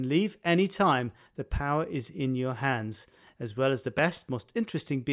leave any time, the power is in your hands. As well as the best, most interesting